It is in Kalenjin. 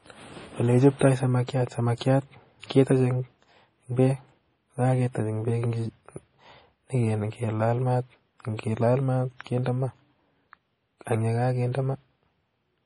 Ele kichoptoi samakiat, samakiat ketonye en beek, kokatony en beek ak kilal maat ko kakilaal maat kinde maa ak ye kakinde maa